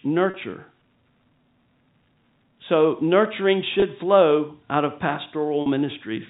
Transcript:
nurture. So, nurturing should flow out of pastoral ministries